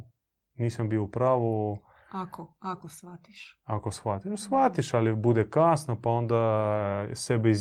nisam bio u pravu, ako, ako shvatiš. Ako shvatiš. Shvatiš, ali bude kasno, pa onda e, sebe